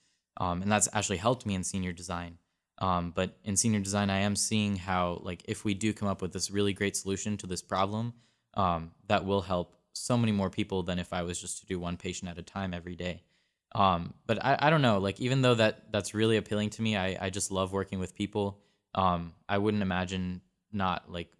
um, and that's actually helped me in senior design. Um, but in senior design, I am seeing how like if we do come up with this really great solution to this problem, um, that will help so many more people than if I was just to do one patient at a time every day. Um, but I, I don't know, like even though that that's really appealing to me, I, I just love working with people um, I wouldn't imagine not like